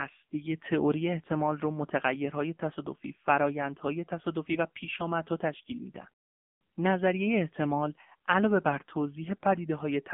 هستی تئوری احتمال رو متغیرهای تصادفی، فرایندهای تصادفی و پیشامدها تشکیل میدن. نظریه احتمال علاوه بر توضیح پدیده های